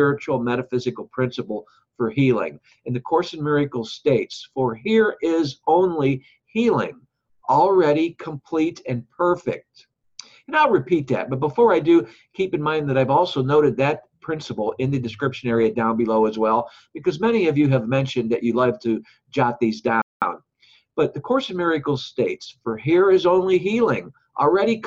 spiritual metaphysical principle for healing. And the Course in Miracles states, For here is only healing, already complete and perfect. And I'll repeat that. But before I do, keep in mind that I've also noted that principle in the description area down below as well, because many of you have mentioned that you like to jot these down. But the Course in Miracles states, For here is only healing, already